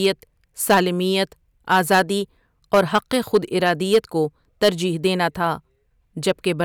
سالمیت، آزادی اور حق خود ارادیت کو ترجیح دینا تھا جبکہ